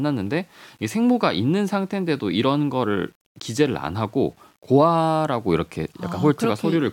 만났는데 이 생모가 있는 상태인데도 이런 거를 기재를 안 하고 고아라고 이렇게 약간 아, 홀트가 그렇게. 소류를